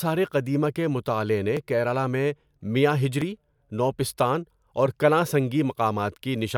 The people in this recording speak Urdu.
قدیمہ کے مطالعے نے کیرالہ میں میاں حجری، نو پستان اور کلاں سنگی مقامات کی